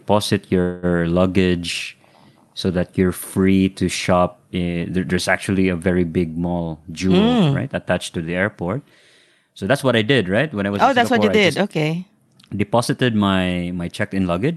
deposit your luggage so that you're free to shop. there's actually a very big mall, Jewel, mm. right, attached to the airport. So that's what I did, right? When I was oh, that's Singapore, what you did. Okay. Deposited my my checked-in luggage,